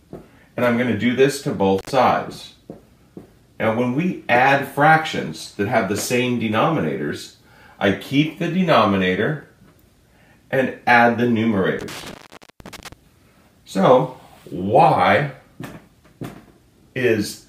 And I'm going to do this to both sides. Now when we add fractions that have the same denominators, I keep the denominator and add the numerators. So y is